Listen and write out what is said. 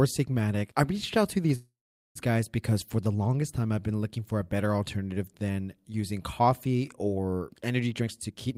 Sigmatic. I reached out to these guys because for the longest time I've been looking for a better alternative than using coffee or energy drinks to keep